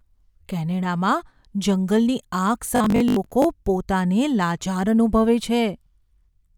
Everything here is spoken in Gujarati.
કેનેડામાં જંગલની આગ સામે લોકો પોતાને લાચાર અનુભવે છે.